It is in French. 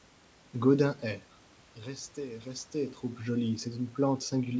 Gaudin Air : Restez, restez, troupe jolie C’est une plante singulière…